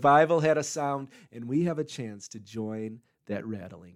revival had a sound, and we have a chance to join that rattling.